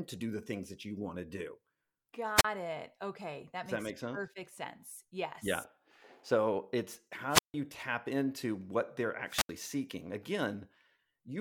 to do the things that you want to do. Got it. Okay. That Does makes that make sense? perfect sense. Yes. Yeah. So it's how you tap into what they're actually seeking? Again, you